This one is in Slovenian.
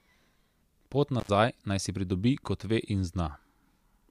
Pot nazaj naj si pridobi, kot ve in zna.